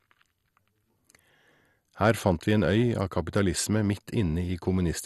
Her fant vi en øy av kapitalisme midt inne i kommunistiske